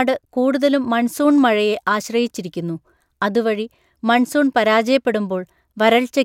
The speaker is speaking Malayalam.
കൂടുതലും മൺസൂൺ മഴയെ ആശ്രയിച്ചിരിക്കുന്നു, അതുവഴി മൺസൂൺ പരാജയപ്പെടുമ്പോൾ വരൾച്ചയ്ക്ക്